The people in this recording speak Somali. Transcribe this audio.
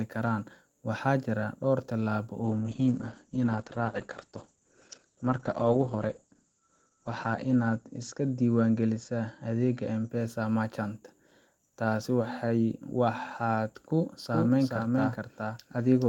karaan, waxaa jira dhowr tillaabo oo muhiim ah oo aad raaci karto: Marka hore, waa inaad iska diiwaangelisaa adeegga M-Pesa Merchant . Taas waxaad ku samayn kartaa adigoo